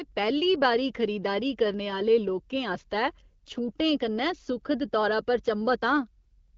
पैह्ली बारी खरीदारी करने आह्‌ले लोकें आस्तै छूटें कन्नै सुखद तौरा पर चंभत आं।